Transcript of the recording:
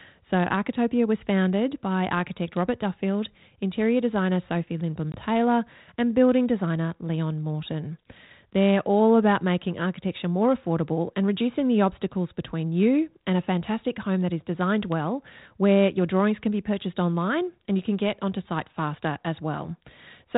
So, Architopia was founded by architect Robert Duffield, interior designer Sophie Lindblom Taylor, and building designer Leon Morton. They're all about making architecture more affordable and reducing the obstacles between you and a fantastic home that is designed well, where your drawings can be purchased online and you can get onto site faster as well. So,